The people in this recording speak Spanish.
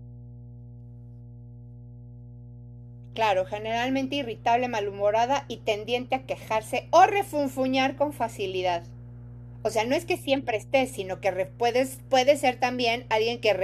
Claro, generalmente irritable, malhumorada y tendiente a quejarse o refunfuñar con facilidad. O sea, no es que siempre estés, sino que re, puedes, puede ser también alguien que